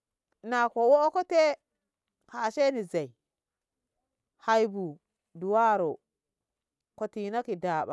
na ko wo ko te hasheni zei haibu duwaro koti na ki daɓa